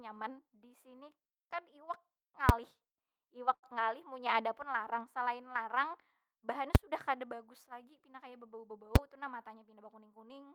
nyaman, di sini kan iwak ngalih. Iwak ngalih munnya ada punlarang, selain larang bahannya sudah kada bagus lagi pina kaya babau- babau tu nah. Matanya pina bakuning- kuning,